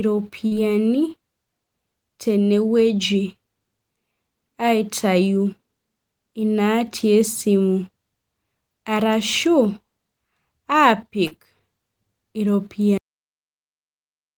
ropiyiani tenewueji , aitayu inatii esimu ,arashu apik iropiyiani